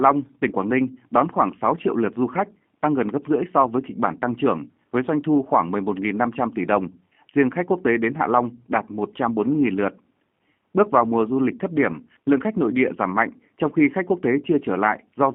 Long, tỉnh Quảng Ninh đón khoảng 6 triệu lượt du khách, tăng gần gấp rưỡi so với kịch bản tăng trưởng, với doanh thu khoảng 11.500 tỷ đồng. Riêng khách quốc tế đến Hạ Long đạt 140.000 lượt. Bước vào mùa du lịch thấp điểm, lượng khách nội địa giảm mạnh, trong khi khách quốc tế chưa trở lại do